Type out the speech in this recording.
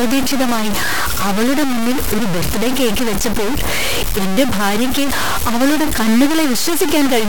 അപ്രതീക്ഷിതമായി അവളുടെ മുന്നിൽ ഒരു ബർത്ത്ഡേ കേക്ക് വെച്ചപ്പോൾ എന്‍റെ ഭാര്യയ്ക്ക് അവളുടെ കണ്ണുകളെ വിശ്വസിക്കാൻ